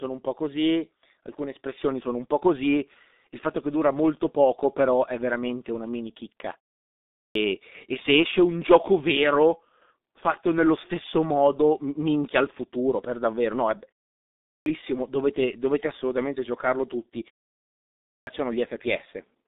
sono un po' così, alcune espressioni sono un po' così. Il fatto che dura molto poco, però, è veramente una mini chicca. E, e, e se esce un gioco vero fatto nello stesso modo, minchia al futuro, per davvero. No, è, è bellissimo, dovete, dovete, assolutamente giocarlo tutti se piacciono gli FPS